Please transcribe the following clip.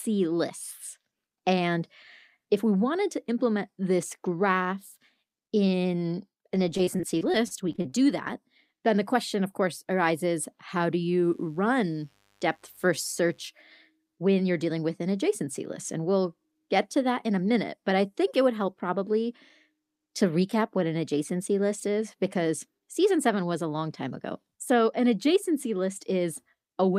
lists. And if we wanted to implement this graph in an adjacency list, we could do that. Then the question, of course, arises how do you run depth first search when you're dealing with an adjacency list? And we'll get to that in a minute. But I think it would help probably to recap what an adjacency list is because season seven was a long time ago. So, an adjacency list is a way